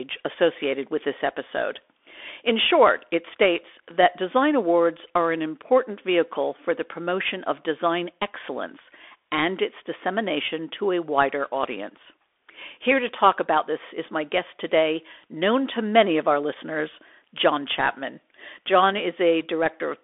associated with this episode. In short, it states that design awards are an important vehicle for the promotion of design excellence and its dissemination to a wider audience. Here to talk about this is my guest today, known to many of our listeners, John Chapman. John is a director of